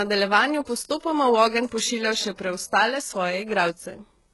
nadaljevanju postopoma v ogenj pošiljal še preostale svoje igralce.